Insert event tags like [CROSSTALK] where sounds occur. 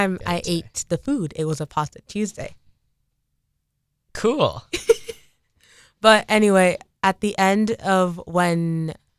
I ate the food. It was a pasta Tuesday. Cool. [LAUGHS] But anyway, at the end of when